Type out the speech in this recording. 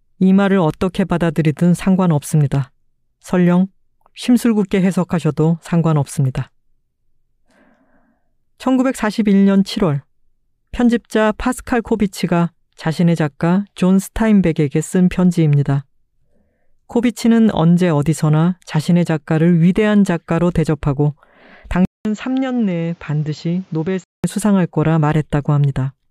이 말을 어떻게 받아들이든 상관없습니다. 설령 심술궂게 해석하셔도 상관없습니다. 1941년 7월 편집자 파스칼 코비치가 자신의 작가 존 스타인백에게 쓴 편지입니다. 코비치는 언제 어디서나 자신의 작가를 위대한 작가로 대접하고 당신은 3년 내에 반드시 노벨상을 수상할 거라 말했다고 합니다.